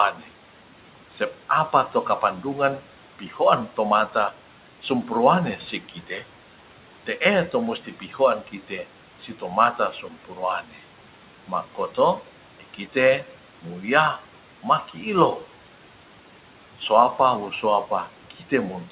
sep apato kapandungan pihoan tomata sumpuruane sikite te'e tumuhan si pihoan kite si tomata si sumpuruane ma' koto ikite muwiya maki'ilo suapa wo suapa kite munto'